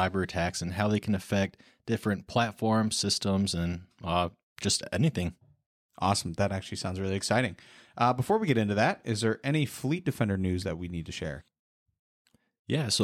cyber attacks and how they can affect different platforms, systems, and uh, just anything. Awesome. That actually sounds really exciting. Uh, before we get into that, is there any Fleet Defender news that we need to share? Yeah, so